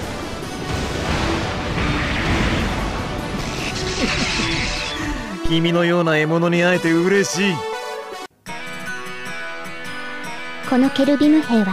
君のような獲物に会えて嬉しいこのケルビム兵は